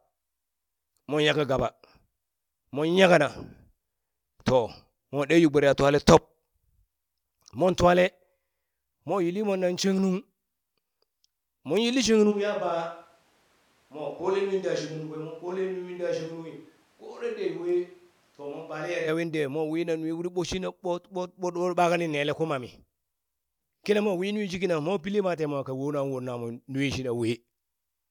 mo nyaka gaba mon nyakana, to mo ɗe yu gbereha tuale tob mon twale mo yilli monna shengnuŋ mon yilli sheng nuŋ ya ba mo kole nui da shennung kwe mon kole nui da shengnunghi ɓore de we to mo ba yaryauwi de mwa wina wuri nui ɓo shina ɓot ɓot ɓot ɓa ka nin nele kumammi, kina mo wi nwi shikina mo pillina mwa te mwa ka wonan wo namo nui shina we,